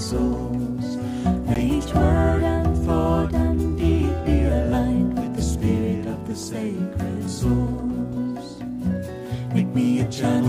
soul.